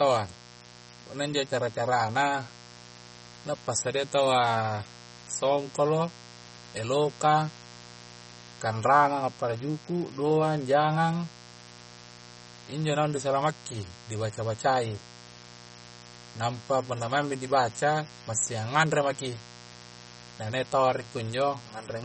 taua punna injo cara-cara na nappasiada taua songkolo, e loka, kanrangang a pada juku, doang jangang injo naung di salamakki di baca-bacai nampa punna maengmi dibaca massing angnganre maki na ne taua rie kunjo anrengase